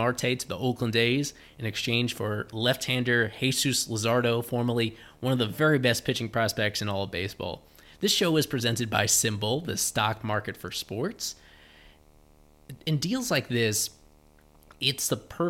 Marte to the Oakland A's in exchange for left hander Jesus Luzardo, formerly one of the very best pitching prospects in all of baseball. This show is presented by SimBull, the stock market for sports. In deals like this, it's the